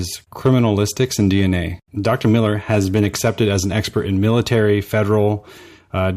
is criminalistics and DNA. Dr. Miller has been accepted as an expert in military, federal, uh,